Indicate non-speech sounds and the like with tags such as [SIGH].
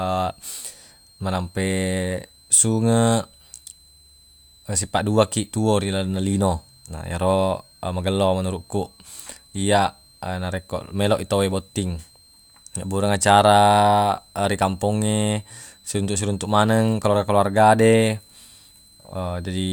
[HESITATION] malampe sungeq sipaddua kiq tuwo ri lalenna lino na yero magello menuruq ku iyya narekko meloq i tawwe botting nibbureng acara ri kampongnge siruntuq-siruntuq maneng keluarga-keluarga de [HESITATION] jadi